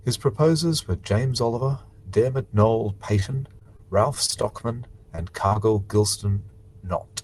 His proposers were James Oliver, Diarmid Noel Paton, Ralph Stockman and Cargill Gilston Knott.